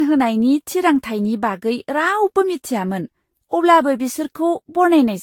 होनायनि थिरांथायनि बागै रावबो मिथियामोन, अब्लाबो बिसोरखौ बरनायनाय